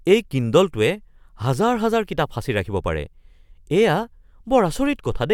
এই কিণ্ডলটোৱে হাজাৰ হাজাৰ কিতাপ সাঁচি ৰাখিব পাৰে। এয়া বৰ আচৰিত কথা